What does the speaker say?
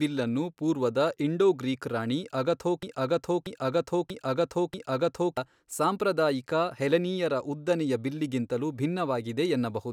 ಬಿಲ್ಲನ್ನು ಪೂರ್ವದ Indo Greek ರಾಣಿ ಅಗಥೋಕ್ಲಿಯಾರವರ ಸಾಂಪ್ರದಾಯಿಕ ಹೆಲೆನೀಯರ ಉದ್ದನೆಯ ಬಿಲ್ಲಿಗಿಂತಲೂ ಭಿನ್ನವಾಗಿದೆ ಎನ್ನಬಹುದು.